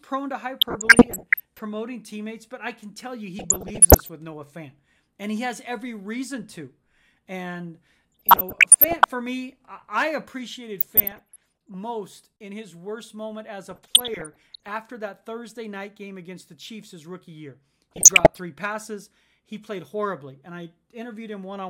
prone to hyperbole and promoting teammates, but I can tell you he believes this with Noah Fant. And he has every reason to. And, you know, Fant for me, I appreciated Fant most in his worst moment as a player after that Thursday night game against the Chiefs his rookie year. He dropped three passes. He played horribly. And I interviewed him one on